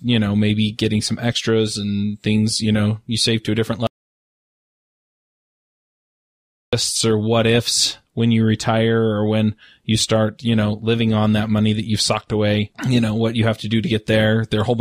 you know, maybe getting some extras and things, you know, you save to a different lists or what ifs when you retire or when you start, you know, living on that money that you've socked away, you know, what you have to do to get there. There are a whole